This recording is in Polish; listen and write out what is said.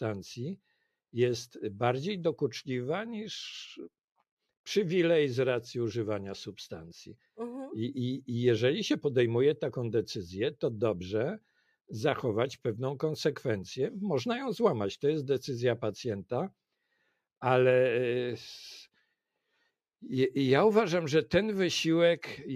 substancji jest bardziej dokuczliwa niż przywilej z racji używania substancji. Mhm. I, i, I jeżeli się podejmuje taką decyzję, to dobrze zachować pewną konsekwencję. Można ją złamać, to jest decyzja pacjenta, ale e, ja uważam, że ten wysiłek